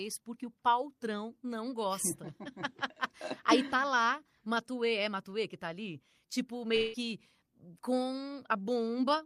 porque o paltrão não gosta. Aí tá lá, Matuê, é Matuê que tá ali? Tipo, meio que com a bomba